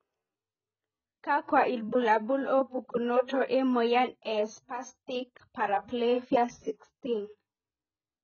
kakwa ilbulabul opukunoto emoyian e spastic paraplefia 16?